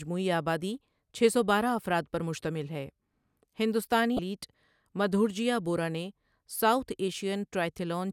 مجموعی آبادی چھ سو بارہ افراد پر مشتمل ہے. ہندوستانی ایتھلیٹ، مدھورجیا بورہ نے ساؤتھ ایشین ٹرائیتھلون